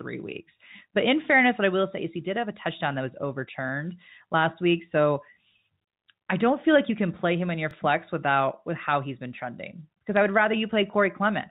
three weeks. But in fairness, what I will say is he did have a touchdown that was overturned last week. So I don't feel like you can play him in your flex without with how he's been trending. Because I would rather you play Corey Clement,